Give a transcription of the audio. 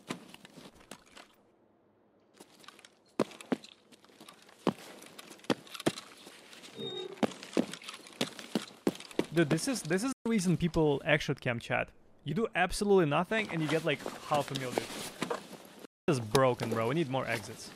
Dude, this is this is reason people exit cam chat. You do absolutely nothing and you get like half a million. is broken, bro. We need more exits.